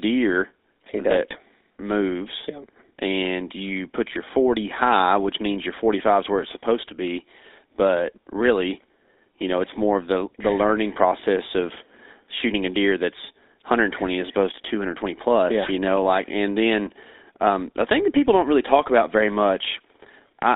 deer he that moves. Yep. And you put your 40 high, which means your 45 is where it's supposed to be. But really, you know, it's more of the, the learning process of shooting a deer that's 120 as opposed to 220 plus, yeah. you know, like, and then um, a thing that people don't really talk about very much. I,